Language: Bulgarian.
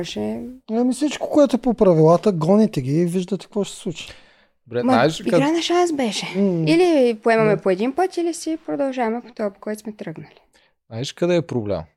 можеше... Ами всичко, което е по правилата, гоните ги и виждате какво ще се случи. Добре, Ма, знаеш, игра къд... на шанс беше. Mm. Или поемаме mm. по един път, или си продължаваме по този, по който сме тръгнали. Знаеш къде е проблем?